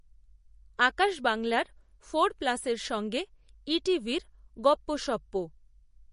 আকাশ, বাংলার ফোর প্লাসএর সঙ্গে, ই টিভির, গপ্পসপ্প